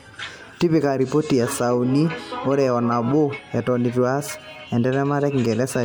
tipika ripoti e saa uni are o nabo eton eitu aas entemata e kingeresa